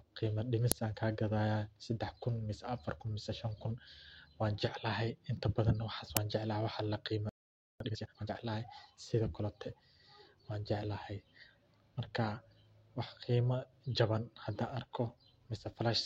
qiimo dhimis ayaan kaga gadayaa 3 kun, 4 kun ama 5 kun — waan jeclahay. Inta badan wax la yiraahdo qiimo dhimis waan jeclahay. Marka wax qiimo jaban haddii aan arko, mise flash